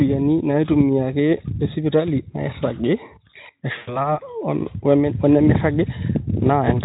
ooropiyiani naitumiaki tesipitali nairagi eshula wenemeiragi naa